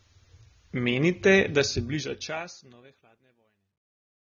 Menite, da se bliža čas nove hladne vojne?